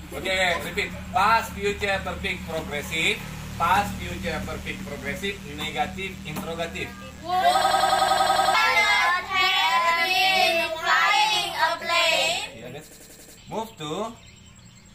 Oke, okay, repeat. Past future perfect progresif. Past future perfect progresif negatif interrogatif. the pilot have been flying a plane? Yeah, that's Move to